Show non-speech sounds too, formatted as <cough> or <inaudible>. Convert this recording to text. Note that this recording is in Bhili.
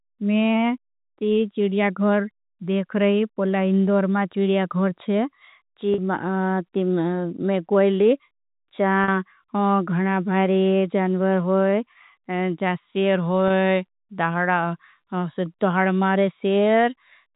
में ती जुडिया घर देख रही पुला इंदोर मा जुडिया घर छे। <hesitation> जी में गोयली जा घणा भारी जानवर। होई जा सेर होई दाहरा मारे सेर